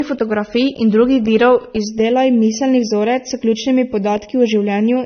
fotografij in drugih virov izdelaj miselni vzorec s ključnimi podatki o življenju